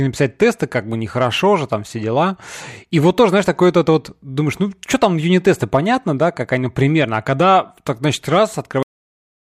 написать тесты, как бы нехорошо же, там все дела. И вот тоже, знаешь, такое вот, вот думаешь, ну, что там юнит-тесты, понятно, да, как они примерно, а когда, так, значит, раз, открываешь